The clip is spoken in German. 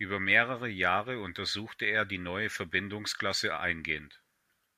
Über mehrere Jahre untersuchte er die neue Verbindungsklasse eingehend.